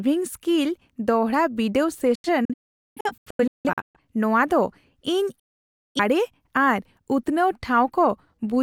driving skill ᱫᱚᱲᱦᱟ ᱵᱤᱰᱟᱹᱣ session ᱛᱤᱱᱟᱹᱜ ᱯᱷᱟᱭᱞᱟᱣᱟ; ᱱᱚᱶᱟ ᱫᱚ ᱤᱧ ᱫᱟᱲᱮ ᱟᱨ ᱩᱛᱱᱟᱹᱣ ᱴᱷᱟᱶ ᱠᱚ